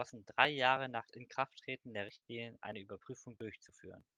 drei Jahre nach Inkrafttreten der Richtlinien eine Überprüfung durchzuführen.